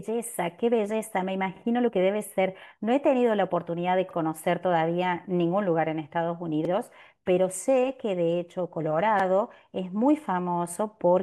belleza, qué belleza. Me imagino lo que debe ser. No he tenido la oportunidad de conocer todavía ningún lugar en Estados Unidos, pero sé que de hecho Colorado es muy famoso